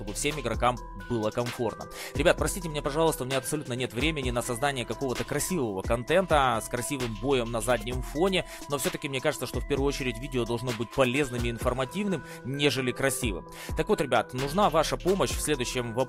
чтобы всем игрокам было комфортно. Ребят, простите меня, пожалуйста, у меня абсолютно нет времени на создание какого-то красивого контента с красивым боем на заднем фоне, но все-таки мне кажется, что в первую очередь видео должно быть полезным и информативным, нежели красивым. Так вот, ребят, нужна ваша помощь в следующем